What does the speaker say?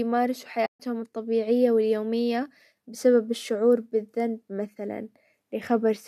يمارسوا حياتهم الطبيعية واليومية بسبب الشعور بالذنب مثلا في خبر